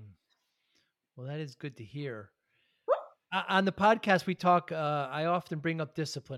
Well, that is good to hear. On the podcast, we talk. Uh, I often bring up discipline.